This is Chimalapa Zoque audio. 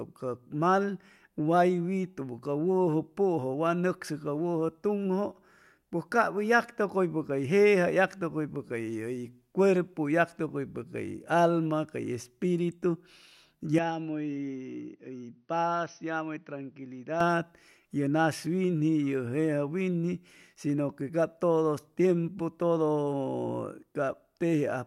cap ca mal way wituwʉ ca wʉjʉpʉjʉ wa nʉcsʉ ca wʉjʉ tuŋjʉ poj cap hʉy yactʉcʉypa cay jeja hʉy yactʉcʉypa cay hʉy cuerpu hʉy yactʉcʉypa cay alma cay espiritu yamʉ hʉy paz llamʉ hʉy tranquilidad ye nas winji ye jeja winji shinʉ que cap todos tiempu todo cap tejiajpa